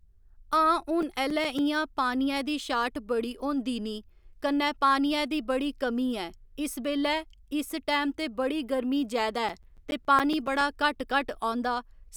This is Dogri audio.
हां हून ऐल्लै इ'यां पानिये दी शार्ट बड़ी होंदी नी कन्नै पानिये दी बड़ी कमी ऐ इस बेल्लै इस टैम ते बड़ी गर्मी जैदा ऐ ते पानी बड़ा घट्ट घट्ट औंदा